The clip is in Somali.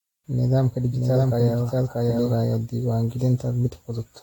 Nidaamka dhijitaalka ah ayaa ka dhigaya diiwaangelinta mid fudud.